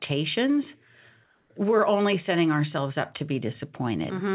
expectations, we're only setting ourselves up to be disappointed. Mm-hmm.